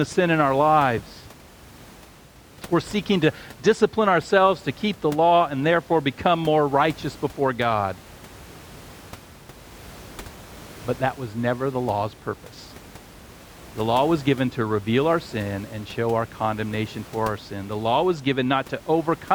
the sin in our lives. We're seeking to discipline ourselves to keep the law and therefore become more righteous before God. But that was never the law's purpose. The law was given to reveal our sin and show our condemnation for our sin. The law was given not to overcome